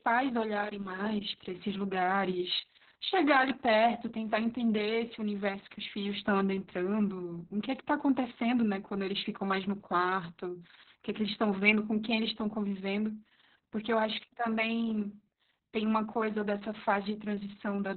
pais olharem mais para esses lugares, chegar ali perto, tentar entender esse universo que os filhos estão adentrando, o que é que está acontecendo, né, quando eles ficam mais no quarto, o que é que eles estão vendo, com quem eles estão convivendo, porque eu acho que também tem uma coisa dessa fase de transição da